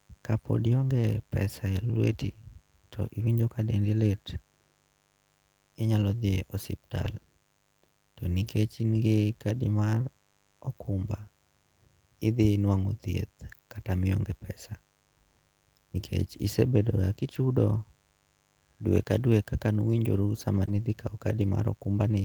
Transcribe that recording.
kapod ionge' pesa e lweti to iwinjo ka dendi lit, inyalo thie osiptal to nikech ingi kadi mar okumba ithinwango' thieth kata mionge' pesa nikech isebedoga kichudo dwe ka dwe kaka nuwinjoru sama ni thi kawo kadi mar okumba ni,